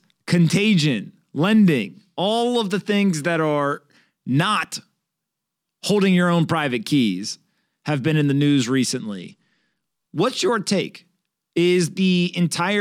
contagion, lending, all of the things that are not holding your own private keys have been in the news recently. What's your take? Is the entire